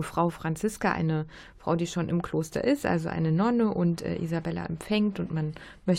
Frau, Franziska, eine Frau, die schon im Kloster ist, also eine Nonne und äh, Isabella empfängt und man möchte